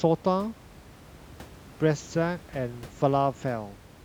Risotto Pretzel and Falafel